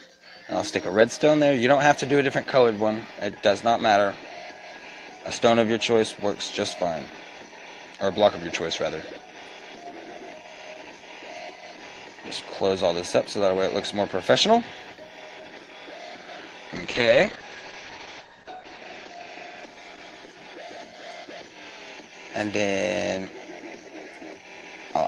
And I'll stick a redstone there. You don't have to do a different colored one. It does not matter. A stone of your choice works just fine. Or a block of your choice, rather. Just close all this up so that way it looks more professional. Okay. And then I'll